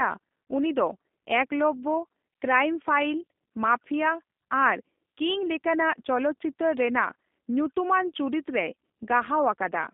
ᱩᱱᱤ ᱫᱚ ᱮᱠᱞᱚᱵᱽᱵᱚ, ᱠᱨᱟᱭᱤᱢ ᱯᱷᱟᱭᱤᱞ, ᱢᱟᱯᱷᱤᱭᱟ ᱟᱨ ᱠᱤᱝ ᱞᱮᱠᱟᱱᱟᱜ ᱪᱚᱞᱚᱛ ᱪᱤᱛᱟᱹᱨ ᱨᱮᱱᱟᱜ ᱧᱩᱛᱩᱢᱟᱱ ᱪᱩᱨᱤᱛ ᱨᱮᱭ ᱜᱟᱦᱟᱣ ᱟᱠᱟᱫᱟ ᱾